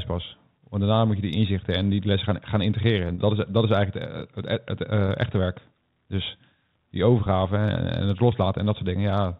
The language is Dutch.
pas. Want daarna moet je die inzichten en die lessen gaan, gaan integreren. En dat is, dat is eigenlijk het, het, echte werk. Dus die overgave en, het loslaten en dat soort dingen. Ja,